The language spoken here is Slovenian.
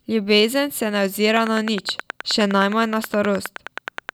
Ljubezen se ne ozira na nič, še najmanj na starost.